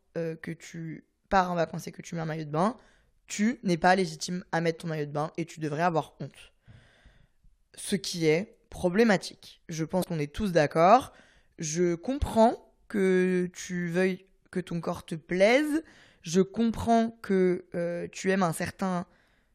euh, que tu pars en vacances et que tu mets un maillot de bain, tu n'es pas légitime à mettre ton maillot de bain et tu devrais avoir honte. Ce qui est problématique. Je pense qu'on est tous d'accord. Je comprends que tu veuilles que ton corps te plaise. Je comprends que euh, tu aimes un certain